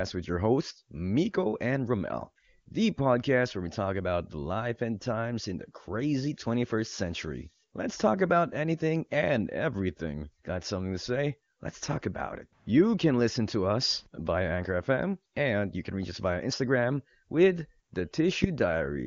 with your hosts, Miko and Ramel. The podcast where we talk about the life and times in the crazy 21st century. Let's talk about anything and everything. Got something to say? Let's talk about it. You can listen to us via Anchor FM, and you can reach us via Instagram with the Tissue Diaries,